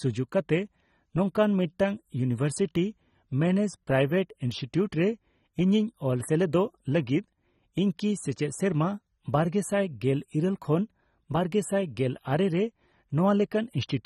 ᱥᱩᱡᱩᱠ ᱠᱟᱛᱮ ᱱᱚᱝᱠᱟᱱ ᱢᱤᱫᱴᱟᱝ ᱤᱭᱩᱱᱤᱣᱮᱨᱥᱤᱴᱤ ᱢᱮᱱᱮᱡᱰᱼᱯᱨᱟᱭᱣᱮᱴ ᱤᱱᱥᱴᱤᱴᱤᱭᱩᱴ ᱨᱮ ᱤᱧᱤᱧ ᱚᱞ ᱥᱮᱞᱮᱫᱚᱜ ᱞᱟᱹᱜᱤᱫ, ᱤᱧ ᱠᱤ ᱥᱮᱪᱮᱫ ᱥᱮᱨᱢᱟ ᱵᱟᱨᱜᱮᱥᱟᱭ ᱜᱮᱞ ᱤᱨᱟᱹᱞ ᱠᱷᱚᱱ ᱵᱟᱨᱜᱮᱥᱟᱭ ᱜᱮᱞ ᱟᱨᱮ ᱨᱮ ᱱᱚᱣᱟ ᱞᱮᱠᱟᱱ ᱤᱱᱥᱴᱤᱴᱤᱭᱩᱴ